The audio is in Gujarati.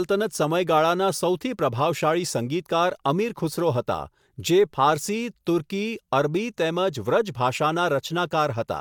સલ્તનત સમયગાળાના સૌથી પ્રભાવશાળી સંગીતકાર અમીર ખુસરો હતા, જે ફારસી, તુર્કી, અરબી તેમજ વૃજ ભાષાના રચનાકાર હતા.